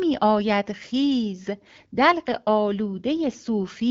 آید خیز دلق آلوده صوفی